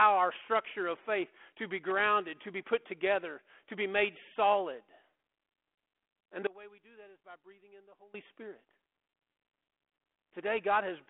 our structure of faith to be grounded, to be put together, to be made solid. And the way we do that is by breathing in the Holy Spirit. Today, God has